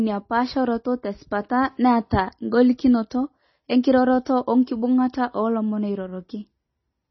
inapaasharoto tesipata neeta ingolikinot enkiroroto oenkibung'ata oolomon oiroroki.